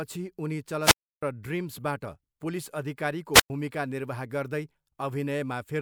उनी चलचित्र ड्रिम्सबाट, पुलिस अधिकारीको भूमिका निर्वाह गर्दै, अभिनयमा